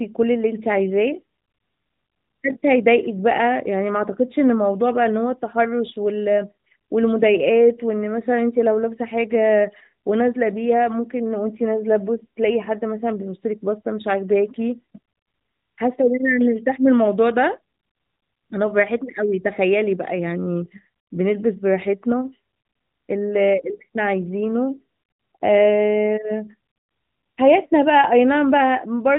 كل اللي انت عايزاه محدش هيضايقك بقى يعني ما اعتقدش ان موضوع بقى ان هو التحرش وال والمضايقات وان مثلا انت لو لابسه حاجه ونازله بيها ممكن وانت نازله تبص تلاقي حد مثلا بيبص لك بصه مش عاجباكي حاسه ان انا مرتاح من الموضوع ده انا براحتنا قوي تخيلي بقى يعني بنلبس براحتنا ال- اللي احنا عايزينه آه حياتنا بقى اي نعم بقى برضه